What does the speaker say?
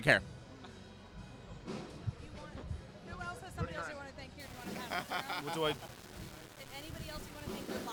care. Who Do What do I? Anybody else you want to thank